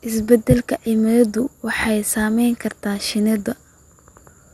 Isbeddelka cimiladu waxay saameyn kartaa shinnida.